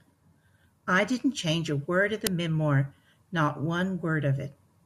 I didn't change a word of the memoir, not one word of it.